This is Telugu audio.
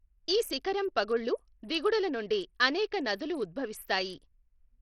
ఈ శిఖరం పగుళ్లు, దిగుడుల నుండి అనేక నదులు ఉద్భవిస్తాయి.